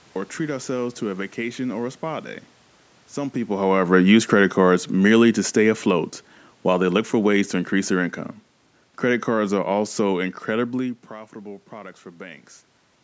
or treat ourselves to a vacation or a spa day. Some people, however, use credit cards merely to stay afloat while they look for ways to increase their income. Credit cards are also incredibly profitable products for banks,